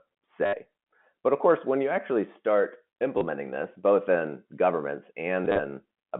say. But of course, when you actually start implementing this, both in governments and in a